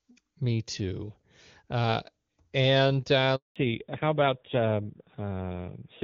Me too. Uh and uh, see, how about um, uh,